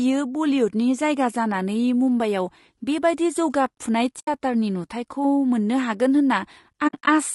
बियो बलिउडनि जायगा जानानै मुम्बाइआव बेबादि जौगाफुनाय थियाटारनि नुथायखौ मोन्नो हागोन होन्ना आं आसा